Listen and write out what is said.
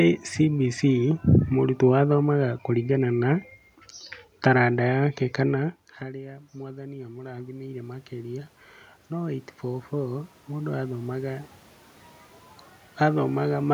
CBC, mũrutwo athomaga kũringana na taranda yake kana harĩa mwathani amũrathimĩire makĩria. No eight four four mũndũ athomaga